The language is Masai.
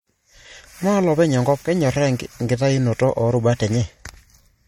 Ama lopeny enkop kenyoraa enkitayunoto o rubat enye?